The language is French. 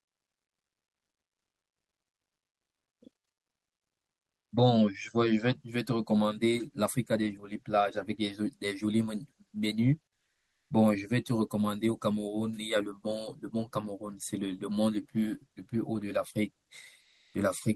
Bon, je vais, je vais, je vais te recommander. L'Afrique a des jolies plages avec des, jo- des jolis men- menus. Bon, je vais te recommander au Cameroun. Il y a le mont, le mont Cameroun. C'est le, le mont le plus, le plus haut de l'Afrique, de l'Afrique